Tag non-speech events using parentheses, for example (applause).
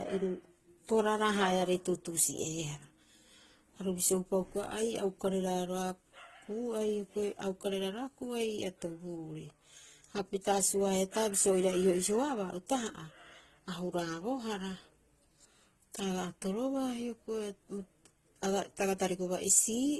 iru tooraaraa haearei tuutuusi'eehara. Aru bisio'upa hukuia, ai a ukareraeaa roga'a kuu'ai hioko'i a ukareraea roga'a kuu'ai ii atobuuri. Hapita suaheetaa bisio oira iho'ihoaba utaha'a a huraabohara. Ta aga atorobaa hioko'i. (hesitation) Ta aga tarikobaa, isii'ou